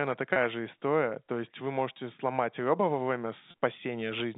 такая же история. То есть вы можете сломать ребра во время спасения жизни,